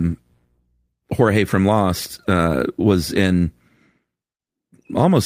Jorge from Lost, uh, was in almost